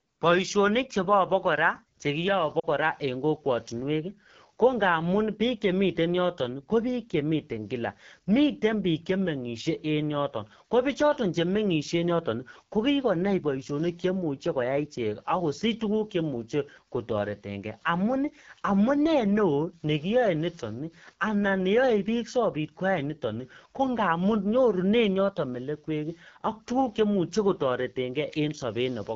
boishonik chebo abokora chekiyoe en kokwotinweki kongamun biik chemiten yotoni ko biik chemiten kila miten biik chemngishe en yoton ko bichoto che mengishe en yotoni kokikonai boishonik cheimuche koyai ichek akosich tuguk cheimuche kotorengee amuni amnuee neoo nekiyoe nitoni anan neyoe biik sikopit koyai nitoni kongamun nyorunen yotok melekweki ak tugukchemuche kotoretengee en sobet nebo